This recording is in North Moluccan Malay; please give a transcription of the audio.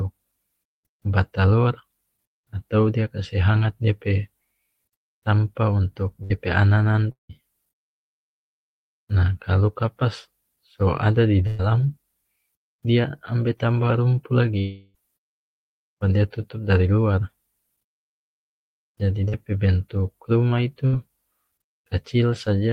batalor atau dia kase hangat dia pe tampa untuk dia pe ana nanti nah kalu kapas so ada didalam dia ambe tamba rumpu lagi baru dia tutup dari luar jadi dia pe bentuk rumah itu kacil saja